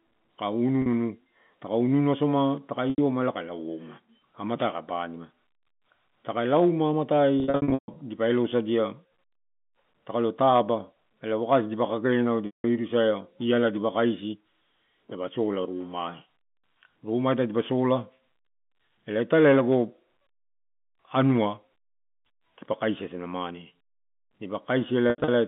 kae unnunu, taka unu unu asoma taka ioma elai kae lao ouma. Amatai kae banima. Taka lauma amatai, anua dipa elosadia, takalo taba ela wakasi dipa kakenau, dipalo irusaea, iala dipa kaisi dipa sola rumai. Ruma tadipa sola, elai italia lago anua dipa kaisi asana mane. Dipa kaisi elai italai